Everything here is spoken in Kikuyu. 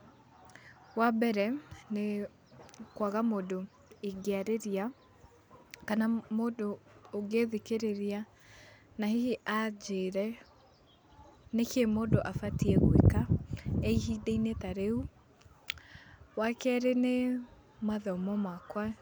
Wambere, nĩĩ kwaga mũndũ ingĩarĩria, kana mũndũ ũngĩthikĩrĩria, na hihi anjĩre nĩkĩĩ mũndũ abatiĩ gwĩka, e ihinda-inĩ ta rĩu. Wakeri nĩĩ mathomo makwa